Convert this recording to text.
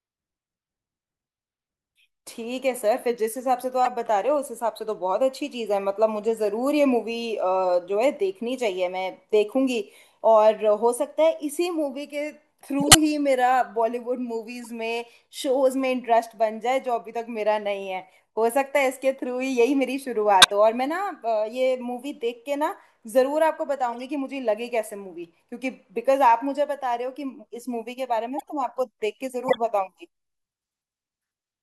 ठीक है सर फिर जिस हिसाब से तो आप बता रहे हो उस हिसाब से तो बहुत अच्छी चीज़ है मतलब मुझे ज़रूर ये मूवी जो है देखनी चाहिए मैं देखूंगी और हो सकता है इसी मूवी के थ्रू ही मेरा बॉलीवुड मूवीज में शोज में इंटरेस्ट बन जाए जो अभी तक मेरा नहीं है हो सकता है इसके थ्रू ही यही मेरी शुरुआत हो और मैं ना अ, ये मूवी देख के ना ज़रूर आपको बताऊंगी कि मुझे लगी कैसे मूवी क्योंकि बिकॉज आप मुझे बता रहे हो कि इस मूवी के बारे में तो मैं आपको देख के ज़रूर बताऊंगी